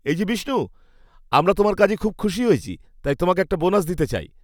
এই যে বিষ্ণু, আমরা তোমার কাজে খুব খুশি হয়েছি, তাই তোমাকে একটা বোনাস দিতে চাই।